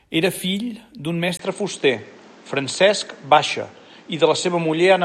Era fill d'un mestre fuster, Francesc Baixa, i de la seva muller Anna